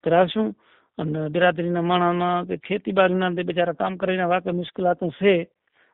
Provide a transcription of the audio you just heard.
پرڑاوشوں۔ انا برادری نا ماڑاں نا دے کھیتی باڑی نا دے بیچارا کام کری نا اواک مشکلاتوں سے۔